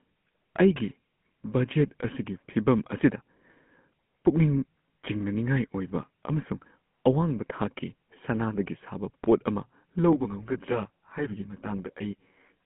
ꯑꯩꯒꯤ ꯕꯖꯦꯠ ꯑꯁꯤꯒꯤ ꯐꯤꯚꯝ ꯑꯁꯤꯗ, ꯄꯨꯛꯅꯤꯡ ꯆꯤꯡꯅꯅꯤꯡꯉꯥꯏ ꯑꯣꯏꯕ ꯑꯃꯁꯨꯡ ꯑꯋꯥꯡꯕ ꯊꯥꯛꯀꯤ ꯁꯅꯥꯗꯒꯤ ꯁꯥꯕ ꯄꯣꯠ ꯑꯃ ꯂꯧꯕ ꯉꯝꯒꯗ꯭ꯔꯥ ꯍꯥꯏꯕꯒꯤ ꯃꯇꯥꯡꯗ ꯑꯩ